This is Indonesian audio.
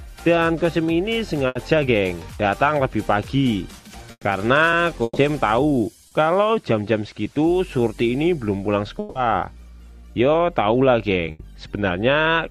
Dan Kosim ini sengaja geng datang lebih pagi karena Kosim tahu kalau jam-jam segitu Surti ini belum pulang sekolah. Yo tahulah geng, sebenarnya